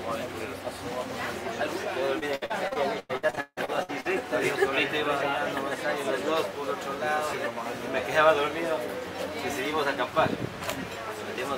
dormido en el calle, ella ya se acomodó así recto, yo solito iba me los dos por otro lado, me quedaba dormido. Decidimos acampar, nos metimos